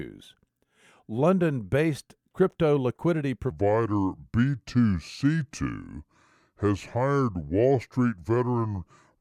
news London based crypto liquidity provider B2C2 has hired Wall Street veteran